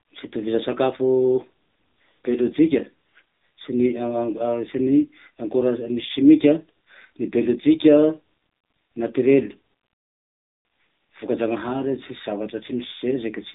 Ny tsy itovizan'ny sakafo bielojika sy ny sy ny ankora azo amy misy simika, ny bielojika natirely, voka-janahary tsy misy zezeky tsy